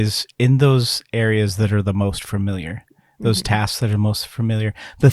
is in those areas that are the most familiar those mm-hmm. tasks that are most familiar, the